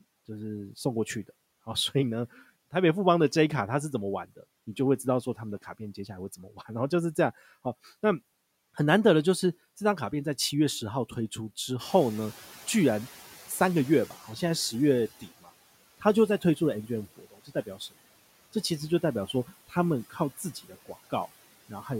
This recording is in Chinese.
就是送过去的。好，所以呢，台北富邦的 J 卡它是怎么玩的，你就会知道说他们的卡片接下来会怎么玩。然后就是这样。好，那很难得的就是这张卡片在七月十号推出之后呢，居然三个月吧，好，现在十月底嘛，它就在推出了 N G M 活动，这代表什么？这其实就代表说，他们靠自己的广告，然后还有